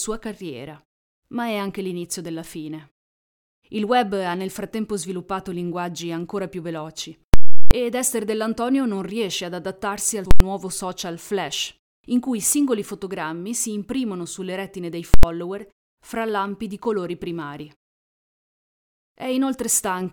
sua carriera, ma è anche l'inizio della fine. Il web ha nel frattempo sviluppato linguaggi ancora più veloci ed Esther dell'Antonio non riesce ad adattarsi al suo nuovo social Flash, in cui singoli fotogrammi si imprimono sulle retine dei follower fra lampi di colori primari. È inoltre stanca